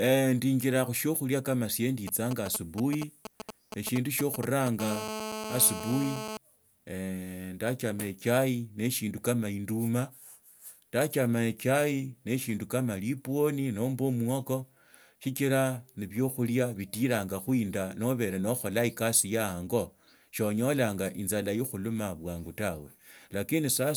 Ndinjilanga khushiokhulia kama sie nditsanga asubui eshindu shio khuranya asubuhi ndaachama echai na shindu kama induma ndaachama echai nishindu kama lipwoni nomba omwoka sichira ne biokhula bitilanyakhu inda nobere nookholaa ekasi ya ango shoonyolaa inzala hekhuluma bwangu bwe lakini sasa